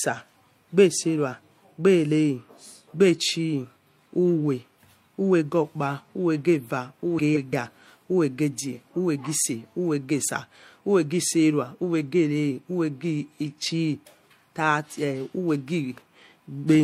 esa, gbe serua, gbe ere, gbe shiri, uwe, uwe gor okpa, uwe gi eva, uwe gi era, uwe gi edge, uwe gi ise, uwe gi ese, uwe gi serua, uwe gi ere, uwe gi ichir zo, uwe gi igbe